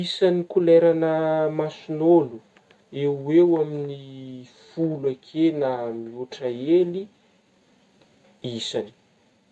Isagny koleragna mason'ôlo, eo eo amin'ny folo akeo na miôtra hely isagny.